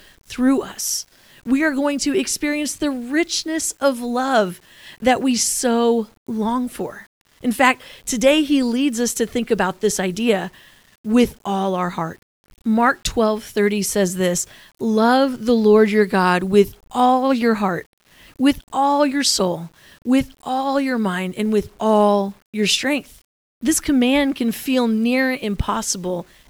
through us. We are going to experience the richness of love that we so long for. In fact, today he leads us to think about this idea with all our heart. Mark 12:30 says this, love the Lord your God with all your heart, with all your soul, with all your mind and with all your strength. This command can feel near impossible